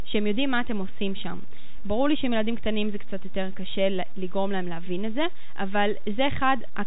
שהם יודעים מה אתם עושים שם. ברור לי שעם ילדים קטנים זה קצת יותר קשה לגרום להם להבין את זה, אבל זה אחד